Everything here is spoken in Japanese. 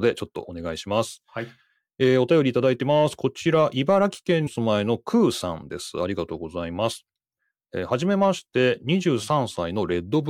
で、ちょっとお願いします。はい。えー、お便りいただいてます。こちら、茨城県住まいのクーさんです。ありがとうございます。えー、はじめまして、23歳のレッドブ